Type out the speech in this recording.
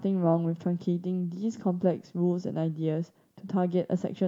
nothing wrong with truncating these complex rules and ideas to target a section